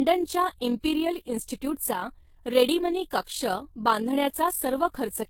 लंडनच्या इम्पिरीयल इन्स्टिट्यूटचा 'रेडिमनी कक्ष' बांधण्याचा सर्व खर्च